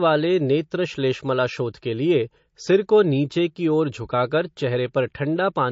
वाले नेत्रश्लेष्मलाशोथ के लिए, सिर को नीचे की ओर झुकाकर चेहरे पर ठंडा पानी